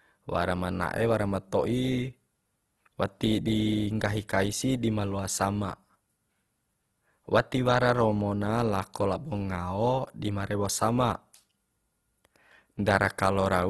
wara ma na'e wara ma to'i wati di nggahi kai si di maloa sama wati wara romo na lako lao ngao di ma rewo sama ndara kalo